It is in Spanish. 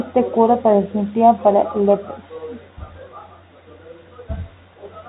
existe cura definitiva para el herpes.